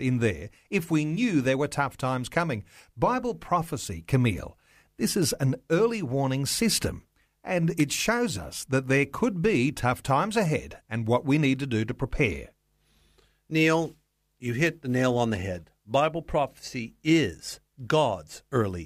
in there if we knew there were tough times coming. Bible prophecy, Kameel, this is an early warning system. And it shows us that there could be tough times ahead and what we need to do to prepare. Neil, you hit the nail on the head. Bible prophecy is God's early